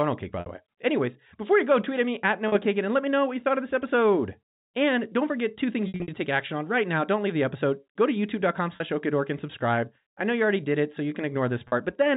funnel cake, by the way? Anyways, before you go, tweet at me at Noah Kagan and let me know what you thought of this episode. And don't forget two things you need to take action on right now. Don't leave the episode. Go to youtube.com slash okdork and subscribe. I know you already did it, so you can ignore this part. But then